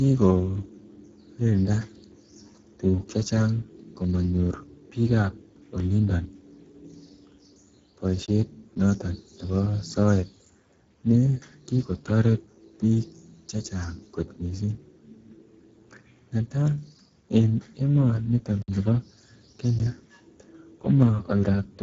korinda tuguk chechang komonyor bikap olindo boisiet noton nebo soet ne ki kotoret bik Che Chang kot mising neta en emonito bo Kenya ko Ma oldo